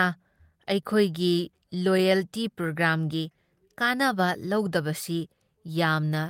ꯑꯩꯈꯣꯏꯒꯤ ꯂꯣꯏꯌꯦꯜꯇꯤ ꯄ꯭ꯔꯣꯒ꯭ꯔꯥꯝꯒꯤ ꯀꯥꯟꯅꯕ ꯂꯧꯗꯕꯁꯤ ꯌꯥꯝꯅ